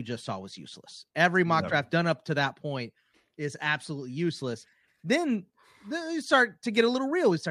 you just saw was useless every mock no. draft done up to that point is absolutely useless then we start to get a little real. We start